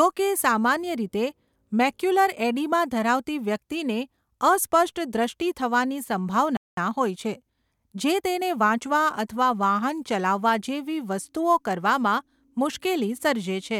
કે, સામાન્ય રીતે, મેક્યુલર એડીમા ધરાવતી વ્યક્તિને અસ્પષ્ટ દ્રષ્ટિ થવાની સંભાવના હોય છે, જે તેને વાંચવા અથવા વાહન ચલાવવા જેવી વસ્તુઓ કરવામાં મુશ્કેલી સર્જે છે.